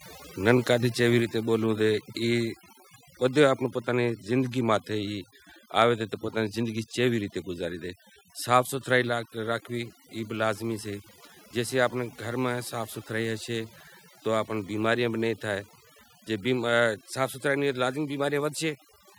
ننچاں سوں چیوی ریت بولنڑو سے اماں ناں زندگی چیوی ریت گزارنڑی سے صاف ستھرائی راکھنوی ای بھی لازمی سے، زے صاف ستھرائی نیں راکھشاں تو لازمی بیماریاں